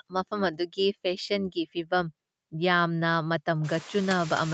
ꯃꯐꯝ ꯑꯗꯨꯒꯤ ꯐꯦꯁꯟꯒꯤ ꯐꯤꯚꯝ ꯌꯥꯝꯅ ꯃꯇꯝꯒ ꯆꯨꯅꯕ